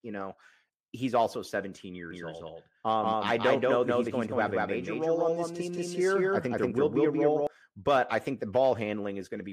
you know, he's also 17 years old. Um, I don't know that he's going to have a major role on this team this year. I think there will be a role, but I think the ball handling is going to be